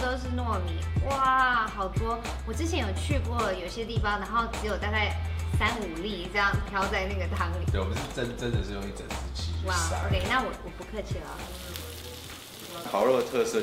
都是糯米，哇，好多！我之前有去过有些地方，然后只有大概。三五粒这样飘在那个汤里。对，我们是真真的是用一整只鸡。哇，OK，那我我不客气了。烤肉的特色